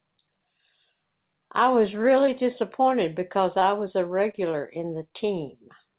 I was really disappointed because I was a regular in the team.